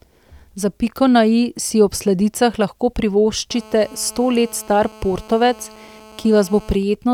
Za piko na i si ob sladicah lahko privoščite sto let star portovec, ki vas bo prijetno